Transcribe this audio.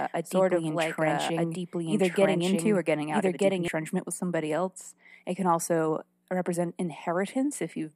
sort of like a, a deeply entrenching, either getting into or getting out of a deep entrenchment with somebody else. It can also represent inheritance if you've